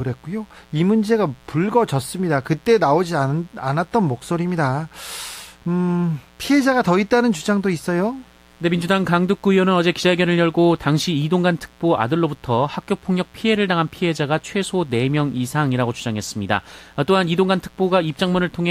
그랬고요. 이 문제가 불거졌습니다. 그때 나오지 않, 않았던 목소리입니다. 음, 피해자가 더 있다는 주장도 있어요? 근 민주당 강득구 의원은 어제 기자회견을 열고 당시 이동간 특보 아들로부터 학교 폭력 피해를 당한 피해자가 최소 4명 이상이라고 주장했습니다. 어, 또한 이동간 특보가 입장문을 통해